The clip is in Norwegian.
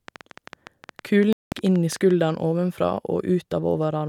Kulen gikk inn i skulderen ovenfra og ut av overarmen.